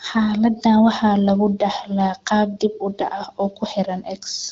Xaaladdan waxaa lagu dhaxlaa qaab dib u dhac ah oo ku xiran X.